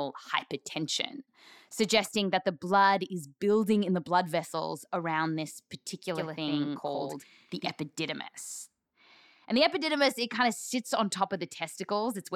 hypertension, suggesting that the blood is building in the blood vessels around this particular thing called the epididymis. And the epididymis, it kind of sits on top of the testicles, it's